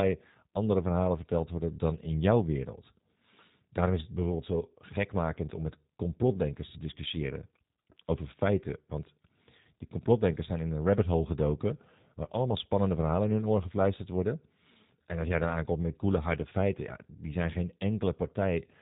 andere verhalen verteld worden dan in jouw wereld. Daarom is het bijvoorbeeld zo gekmakend om met complotdenkers te discussiëren over feiten. Want die complotdenkers zijn in een rabbit hole gedoken, waar allemaal spannende verhalen in hun oor gefluisterd worden. En als jij dan aankomt met koele harde feiten, ja, die zijn geen enkele partij